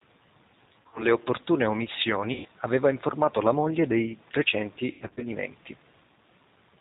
Con le opportune omissioni, aveva informato la moglie dei recenti avvenimenti.